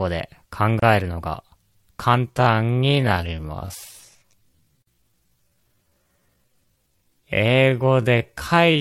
語で考えるのが簡単になります。英語で書い